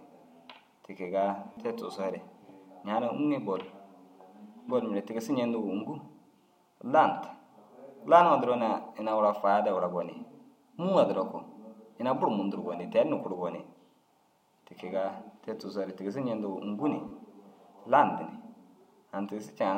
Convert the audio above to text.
ti kegaa te tigisoore ñaana ûŋe bo ru. Bol mire tigisu ñendigoo ûŋgu landu laniŋo duro na ina gura faada gura gonii. Mûuŋa duro koo ina buru mundu ru gonii ten na kuru gonii. Ti kegaa te tigisoore tigisu ñendigiroo ûŋgu ni, landu ni, aŋ tigisu ceŋ aŋ